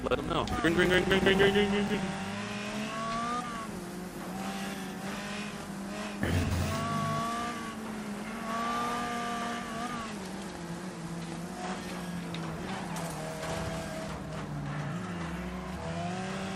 let them know. Green, green, green, green, green, green, green, green.